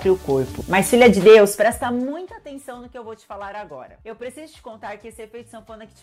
corpo. Mas filha de Deus, presta muita atenção no que eu vou te falar agora. Eu preciso te contar que esse efeito sanfona que te